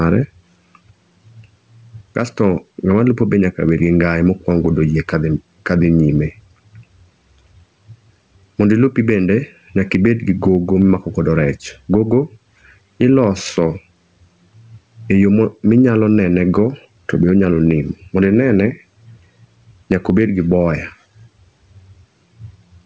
mare. Kasto ng'ama lupo be nyaka bed gi ngai mokwang'o godo yie ka dhi nyime. Mondo ilupi bende nyaka ibed gi gogo mimako godo rech. Gogo iloso e yo minyalo nene go to bende onyalo nimo. Mondo inene nyaka obed gi boya